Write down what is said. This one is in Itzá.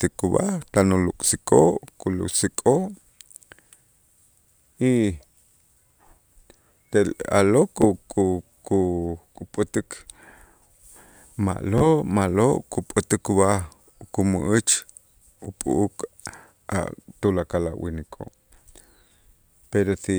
kub'aj tan uluk'sikoo' kuluk'sikoo' y tel a'lo' ku- ku- kupät'äk ma'lo', ma'lo' kupät'äk ub'aj kämä'äch up'u'uk a' tulakal a' winikoo', pero si